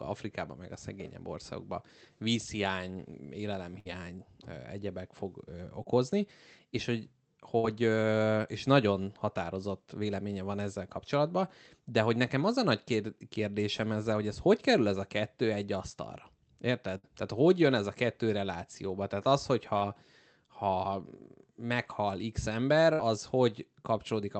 a Afrikában, meg a szegényebb országokban vízhiány, élelemhiány, egyebek fog okozni, és hogy hogy, és nagyon határozott véleménye van ezzel kapcsolatban, de hogy nekem az a nagy kérdésem ezzel, hogy ez hogy kerül ez a kettő egy asztalra? Érted? Tehát hogy jön ez a kettő relációba? Tehát az, hogyha ha meghal X ember, az hogy kapcsolódik a